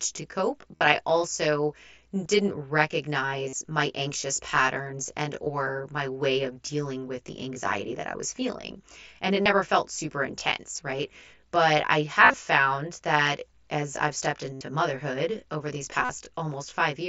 to cope, but I also didn't recognize my anxious patterns and or my way of dealing with the anxiety that I was feeling. And it never felt super intense, right? But I have found that as I've stepped into motherhood over these past almost five